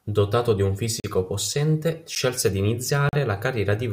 Dotato di un fisico possente, scelse di iniziare la carriera di